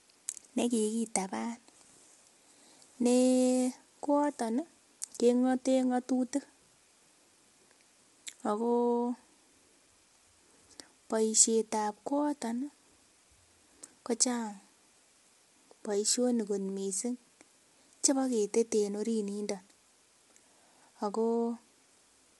nekikitaban ne kooton nii kengoten ngotutik ako boishetab kooton nii kochang boishoni kot missing chebo ketete en orit nindon akoo